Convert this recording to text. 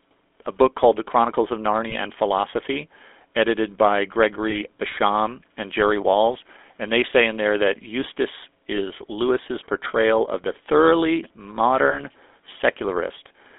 a book called The Chronicles of Narnia and Philosophy, edited by Gregory Bassham and Jerry Walls. And they say in there that Eustace is Lewis's portrayal of the thoroughly modern secularist.